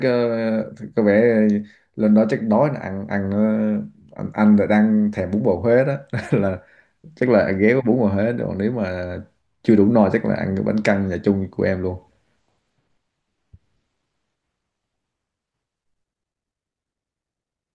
có, có vẻ lên đó chắc đói nè, ăn ăn ờ, anh anh là đang thèm bún bò Huế đó là chắc là ăn ghé có bún bò Huế rồi nếu mà chưa đủ no chắc là ăn cái bánh căn nhà chung của em luôn